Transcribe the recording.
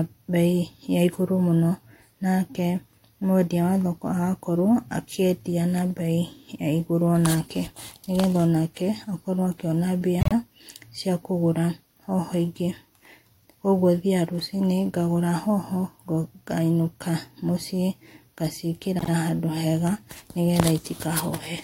beĩ ya ĩgũrũ mũno, nake mwendĩa wa thoko agakorwo akĩendĩa na beĩ ya ĩgũrũ onake nĩ getha onake akoro akĩona mbĩa cia kũgũra hoho ĩngĩ kwogwo thĩaga rũcinĩ ngagũra hoho ngaĩnũka mũciĩ ngaciekera handũ hega nĩ getha itikahohe.